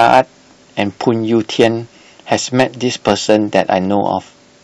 Sa'At and Phoon Yew Tien has met this person that I know of